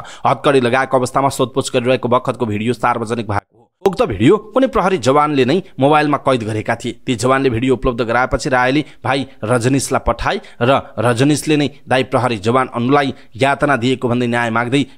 हत्कडी लगाएको अवस्थामा सोधपुछ गरिरहेको बखतको भिडियो सार्वजनिक भएको उक्त भिडियो कुनै प्रहरी जवानले नै मोबाइलमा कैद गरेका थिए ती जवानले भिडियो उपलब्ध गराएपछि रायले भाइ रजनीशलाई पठाए र रजनीशले नै दाई प्रहरी जवान अनुलाई यातना दिएको भन्दै न्याय माग्दै